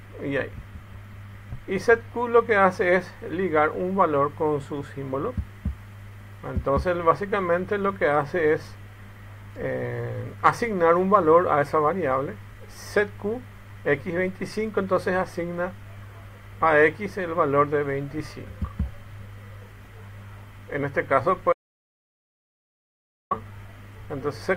y ahí y setQ lo que hace es ligar un valor con su símbolo entonces básicamente lo que hace es eh, asignar un valor a esa variable setQ x25 entonces asigna a x el valor de 25 en este caso puede entonces